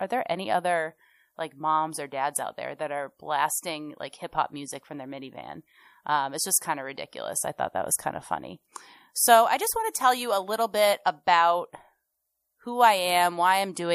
are there any other like moms or dads out there that are blasting like hip hop music from their minivan? Um, it's just kind of ridiculous. I thought that was kind of funny. So I just want to tell you a little bit about who I am, why I'm doing